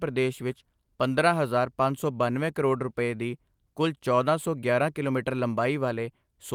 ਪ੍ਰਦੇਸ਼ ਵਿੱਚ ਪੰਦਰਾਂ ਹਜ਼ਾਰ ਪੰਜ ਸੌ ਬਨਵੇਂ ਕਰੋੜ ਰੁਪਏ ਦੀ ਕੁੱਲ ਚੌਦਾਂ ਸੌ ਗਿਆਰਾਂ ਕਿਲੋਮੀਟਰ ਲੰਬਾਈ ਵਾਲੇ